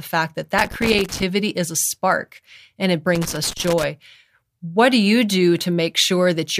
fact that that creativity is a spark and it brings us joy. What do you do to make sure that